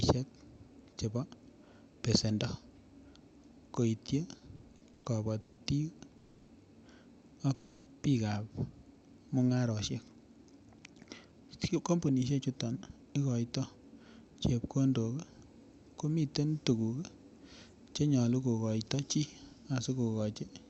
chebo besendo koityi kobotik ak biikab mung'arosiek kampunisiek chuton ikoitoo chepkondok komiten tuguk chenyolu kokoito chii asikokochi